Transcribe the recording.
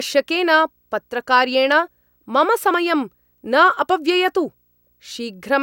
अनावश्यकेन पत्रकार्येण मम समयं न अपव्ययतु। शीघ्रमेव